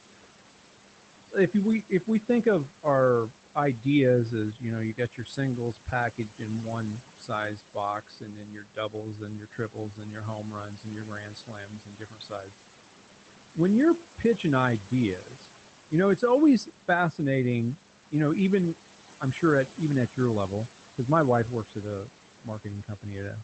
So if you, we if we think of our ideas is you know you got your singles packaged in one size box and then your doubles and your triples and your home runs and your grand slams and different size when you're pitching ideas you know it's always fascinating you know even i'm sure at even at your level because my wife works at a marketing company at a